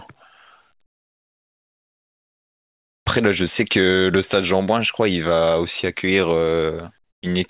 Après, là, je sais que le stade Jean-Bouin, je crois, il va aussi accueillir euh, une